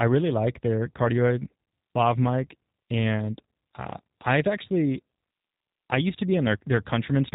I really like their cardioid lav mic and uh, I've actually I used to be in their their Countryman style